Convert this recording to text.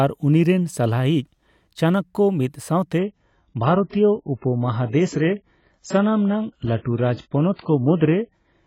ᱟᱨ ᱩᱱᱤᱨᱮᱱ ᱥᱟᱞᱦᱟ ᱤᱪ ᱪᱟᱱᱱᱚᱠᱚ ᱢᱤᱫ ᱥᱟᱣᱛᱮ ᱵᱷᱟᱨᱛᱤᱭᱚ ᱩᱯᱚ ᱢᱚᱦᱟᱫᱮᱥᱨᱮ ᱥᱟᱱᱟᱢ ᱱᱟᱝ ᱞᱟᱹᱴᱩ ᱨᱟᱡᱽ ᱯᱚᱱᱚᱛ ᱠᱚ ᱢᱩᱫᱨᱮ